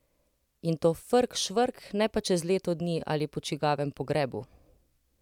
In to frk švrk, ne pa čez leto dni ali po čigavem pogrebu!